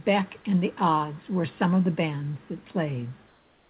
Beck, and the Odds were some of the bands that played.